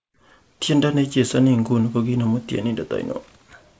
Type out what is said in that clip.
tiendo neichezoni inguni ko kiinemu ttienindet ainon